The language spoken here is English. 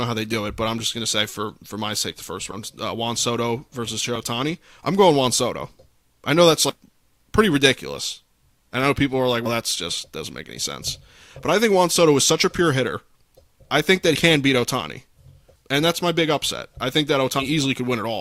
know how they do it, but I'm just going to say for for my sake, the first round, uh, Juan Soto versus Shohei Ohtani. I'm going Juan Soto. I know that's like pretty ridiculous. I know people are like, that's just doesn't make any sense." But I think Juan Soto is such a pure hitter. I think that can beat Ohtani. And that's my big upset. I think that Ohtani easily could win it all.